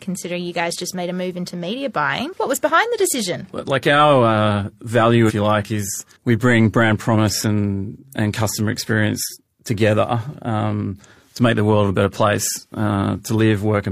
considering you guys just made a move into media buying. What was behind the decision? Like, our uh, value, you like, is we bring brand promise and, and customer experience together um, to make the world a better place uh, to live, work, and